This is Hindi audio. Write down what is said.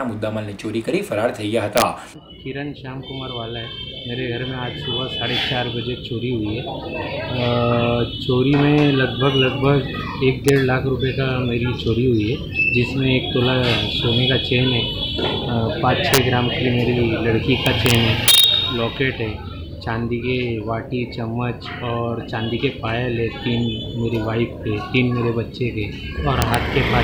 મુદ્દામાલની ચોરી કરી ફરાર થઈ ગયા હતા કિરણ श्याम कुमार वाला ઘરમાં આજ घर સાડી ચાર सुबह ચોરી चार बजे चोरी લગભગ है एक डेढ़ लाख रुपए का मेरी चोरी हुई है जिसमें एक तोला सोने का चेन है पाँच छः ग्राम की मेरी लड़की का चेन है लॉकेट है चांदी के वाटी चम्मच और चांदी के पायल है तीन मेरी वाइफ के तीन मेरे बच्चे के और हाथ के पाँच